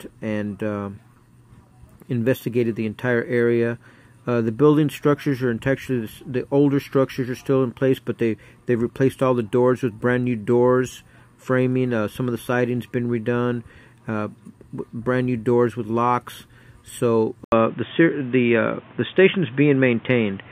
and uh, investigated the entire area. Uh, the building structures are intact. The older structures are still in place, but they they've replaced all the doors with brand new doors, framing. Uh, some of the siding's been redone, uh, brand new doors with locks. So uh, the the uh, the station's being maintained,